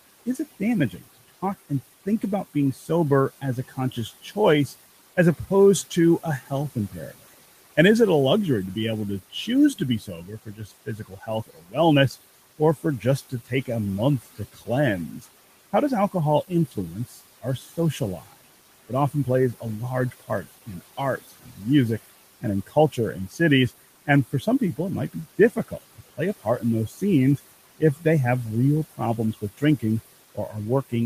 is it damaging to talk and think about being sober as a conscious choice as opposed to a health imperative? And is it a luxury to be able to choose to be sober for just physical health or wellness or for just to take a month to cleanse? How does alcohol influence our social lives? It often plays a large part in arts and in music, and in culture in cities. And for some people, it might be difficult to play a part in those scenes if they have real problems with drinking or are working